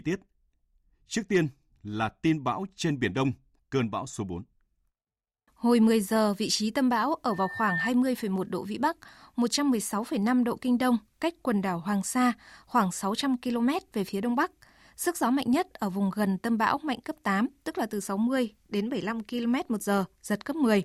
tiết. Trước tiên là tin bão trên Biển Đông, cơn bão số 4. Hồi 10 giờ, vị trí tâm bão ở vào khoảng 20,1 độ Vĩ Bắc, 116,5 độ Kinh Đông, cách quần đảo Hoàng Sa, khoảng 600 km về phía Đông Bắc. Sức gió mạnh nhất ở vùng gần tâm bão mạnh cấp 8, tức là từ 60 đến 75 km một giờ, giật cấp 10.